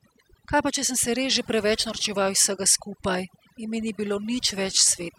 Kaj pa če sem se res že preveč norčeval iz vsega skupaj in mi ni bilo nič več sveto.